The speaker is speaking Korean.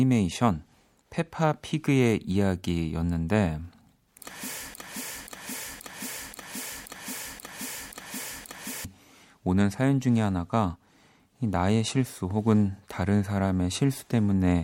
애니메이션 페파피그의 이야기였는데 오는 사연 중에 하나가 이 나의 실수 혹은 다른 사람의 실수 때문에